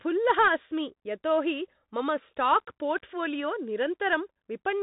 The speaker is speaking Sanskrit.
प्रफुल्लः अस्मि यतो हि मम स्टाक् पोर्ट्फ़ोलियो निरन्तरं विपण्याम्